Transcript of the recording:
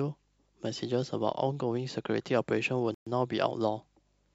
messages about ongoing security operations will not be outlawed